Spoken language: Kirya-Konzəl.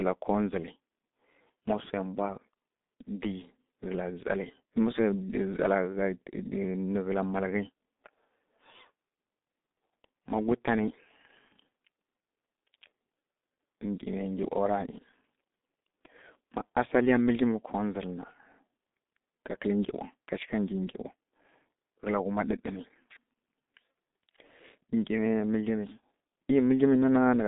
ghela ko ndzuli ma wse zala ghani kǝla malaghi ma gutani ngi me ngi ɓora ma asaliya mǝglǝmǝ kondzulǝna ka chika ngyi ngi ɓo ghǝla ghuma ɗǝɗǝmi ngime mǝglǝmi e mǝghlǝmǝna na nǝgha